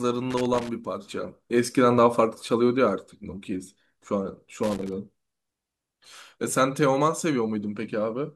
tarzlarında olan bir parça. Eskiden daha farklı çalıyordu ya Arctic Monkeys. Şu an, şu ana göre. E sen Teoman seviyor muydun peki abi?